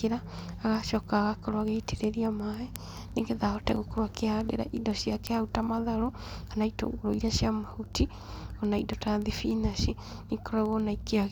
agacoka agakorwo agĩitĩrĩria maĩ, nĩgetha ahote gũkorwo akĩhandĩra indo ciake hau ta matharũ, kana itũngũrũ iria cia mahuti, ona indo ta thibinaci, nĩ ikoragwo ikĩagĩra